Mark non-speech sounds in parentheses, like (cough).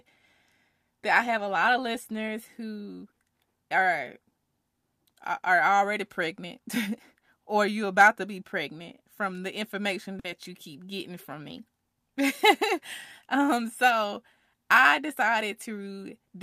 that I have a lot of listeners who are are already pregnant (laughs) or you about to be pregnant from the information that you keep getting from me. (laughs) um so I decided to